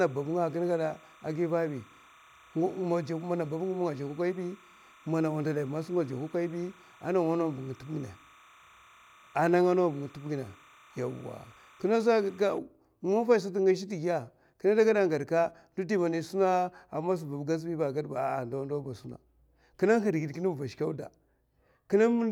babbanga a kinè agaèa sa agiva a ɓi man babbnga nga jokokoyɓi aman wandalahi ba nga jokokoyɓi, kinè nguh dɗ maf babbnga ta